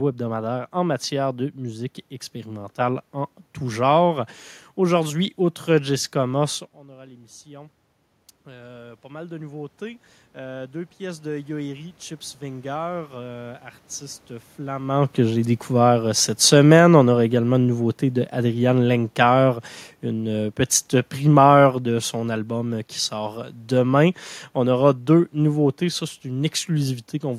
hebdomadaire en matière de musique expérimentale en tout genre. Aujourd'hui, outre Jessica Moss, on aura l'émission euh, pas mal de nouveautés. Euh, deux pièces de Yoeri Chips euh, artiste flamand que j'ai découvert cette semaine. On aura également une nouveauté de Adrian Lenker, une petite primeur de son album qui sort demain. On aura deux nouveautés. Ça, c'est une exclusivité qu'on vous